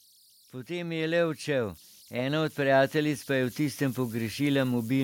Potem je le odšel, ena od prijateljic pa je v tistem pogrešila mobilni